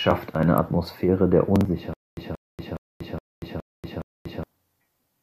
schafft eine Atmosphäre der Unsicherheit